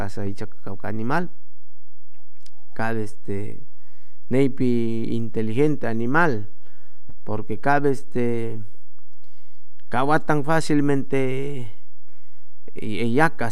ca'sa hʉy chʉcʉ ca animal cap este ney pit inteligente animal porque cap este cap wat tan facilmente hʉy